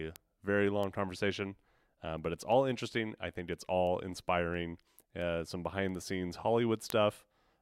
very long conversation, uh, but it's all interesting. I think it's all inspiring. Uh, some behind the scenes Hollywood stuff,